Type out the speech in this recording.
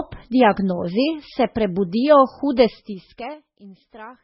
Ob diagnozi se prebudijo hude stiske in strah